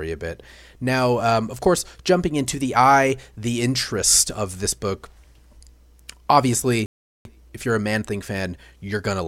a bit. Now, um, of course, jumping into the eye, the interest of this book. Obviously, if you're a Man Thing fan, you're going to